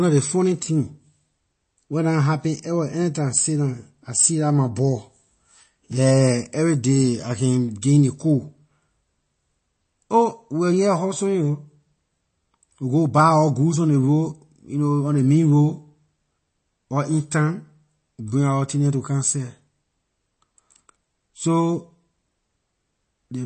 of ley funny tin wer nah happen ever any time I sit down I see dah my boy yeah every day I can give him ley code oh we wor here hustling oh we go we buy our goods on ley road you know on ley main road or in town we bring our thing dem to come seh so this